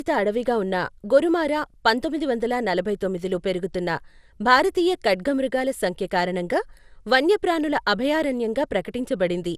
అడవిగా ఉన్న గోరుమారా పంథొమ్మిది వందల నలభై తొమ్మిదిలో పెరుగుతున్న భారతీయ ఖడ్గమృగాల సంఖ్య కారణంగా వన్యప్రాణుల అభయారణ్యంగా ప్రకటించబడింది.